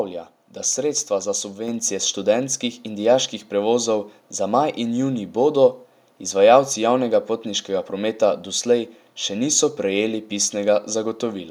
da sredstva za subvencije študentskih in dijaških prevozov za maj in junij bodo, izvajalci javnega potniškega prometa doslej še niso prejeli pisnega zagotovila.